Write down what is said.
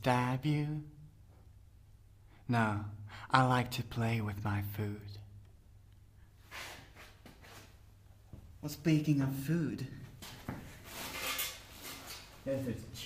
stab you? No, I like to play with my food. Well, speaking of food, there's a